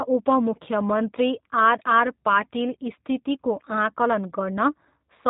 उपमुख्यमन्त्री RR Patil स्थितिको आकलन गर्न